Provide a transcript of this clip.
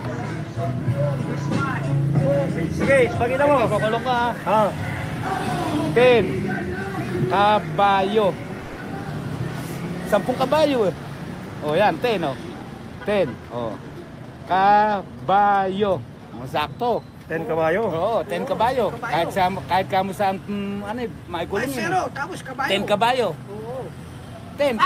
Sige, pagkita mo. Kukulong ka ah. Ah. Ten. Kabayo. Sampung kabayo eh. O oh, yan, 10 oh. 10. Oh. Kabayo. Masakto. 10 kabayo? Oo, 10 kabayo. kabayo. Kahit, sa, kahit kamo sa, mm, ano eh, maikulang yun. Eh. Zero, tapos kabayo. 10 kabayo. Oo. 10